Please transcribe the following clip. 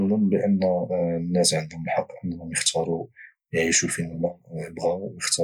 انظن بانه الناس عندهم الحق يختاروا يعيشوا فين ما بغوا يختاروا